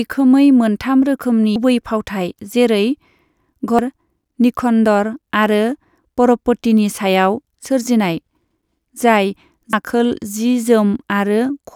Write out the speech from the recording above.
मैखोमै मोनथाम रोखोमनि गुबै फावथाइ जेरै, निखन्दर आरो परपतिनि सायाव सोरजिनाय, जाय माखोल जि जोम आरो